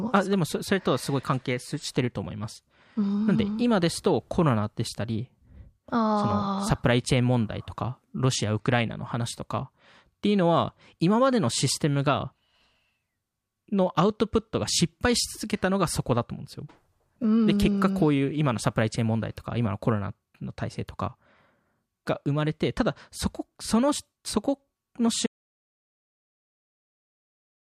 ます、ね、あでもそれとはすごい関係してると思いますなんで今ですとコロナでしたりそのサプライチェーン問題とかロシアウクライナの話とかっていうのは今までのシステムがのアウトプットが失敗し続けたのがそこだと思うんですよ。で結果こういう今のサプライチェーン問題とか今のコロナの体制とかが生まれてただそこそのそこの瞬